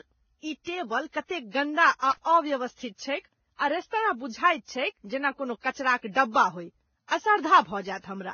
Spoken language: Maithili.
ई टेबल कतेक गन्दा आ अव्यवस्थित छैक आ रेस्तरां बुझाइत छैक जेना कोनो कचराक डिब्बा होइ, असर्धा भऽ जायत हमरा।